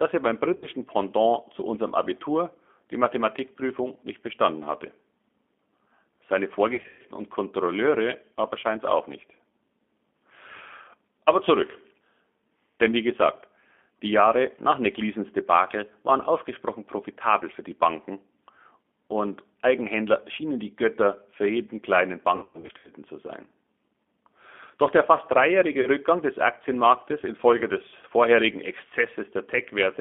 dass er beim britischen Pendant zu unserem Abitur die Mathematikprüfung nicht bestanden hatte. Seine Vorgesetzten und Kontrolleure aber scheint es auch nicht. Aber zurück. Denn wie gesagt, die Jahre nach Nickleasons Debakel waren ausgesprochen profitabel für die Banken und Eigenhändler schienen die Götter für jeden kleinen Bankangestellten zu sein. Doch der fast dreijährige Rückgang des Aktienmarktes infolge des vorherigen Exzesses der Tech-Werte